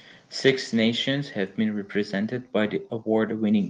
Six nations have been represented by the award winning